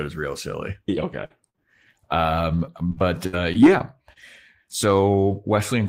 is real silly. Yeah, okay. Um but uh yeah. So Wesley and